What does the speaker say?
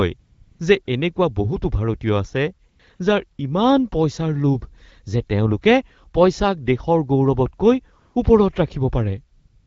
যে এনেকুৱা বহুতো ভাৰতীয় আছে যাৰ ইমান পইচাৰ লোভ যে তেওঁলোকে পইচাক দেশৰ গৌৰৱতকৈ ওপৰত ৰাখিব পাৰে।